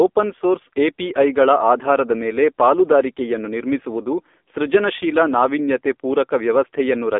open source ಎಪಿಐಗಳ ಆಧಾರದ ಮೇಲೆ ಪಾಲುದಾರಿಕೆಯನ್ನು ನಿರ್ಮಿಸುವುದು, ಸೃಜನಶೀಲ ನಾವೀನ್ಯತೆ ಪೂರಕ ವ್ಯವಸ್ಥೆಯನ್ನು